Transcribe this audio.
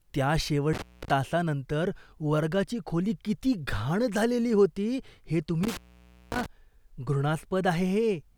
त्या शेवटच्या तासानंतर वर्गाची खोली किती घाण झालेली होती हे तुम्ही का?घृणास्पद आहे हे.